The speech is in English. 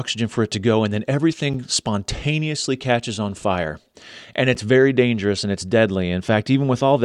oxygen for it to go, and then everything spontaneously catches on fire. And it's very dangerous and it's deadly. In fact, even with all